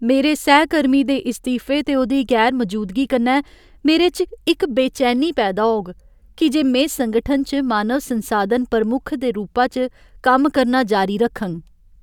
मेरे सैहकर्मी दे इस्तीफे ते ओह्दी गैर मजूदगी कन्नै मेरे च इक बेचैनी पैदा होग की जे में संगठन च मानव संसाधन प्रमुख दे रूपा च कम्म करना जारी रखङ।